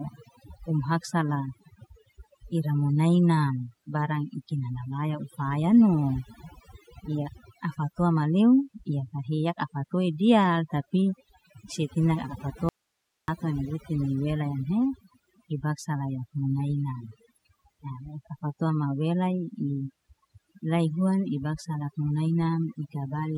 um haksala ira munainam mbarang ike nanalaya ufayaa'no yak afatom maleo yakahe yak afatoi dia. Tapi, si tina'i aftoy satu ni butuni melya anhe, i baksala yak munainam. Ahe afatom ma belay i lai huan i baksala munainam i kabalya